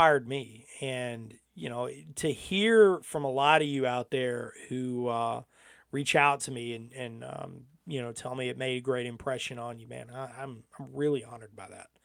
me. And you know, to hear from a lot of you out there who uh, reach out to me and and um, you know tell me it made a great impression on you, man, I, I'm I'm really honored by that